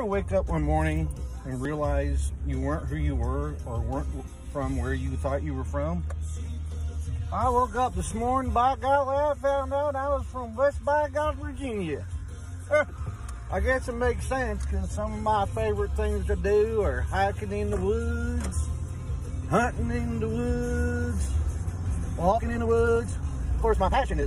wake up one morning and realize you weren't who you were or weren't from where you thought you were from? I woke up this morning, by golly, I found out I was from West By God, Virginia. I guess it makes sense because some of my favorite things to do are hiking in the woods, hunting in the woods, walking in the woods, course, my passion is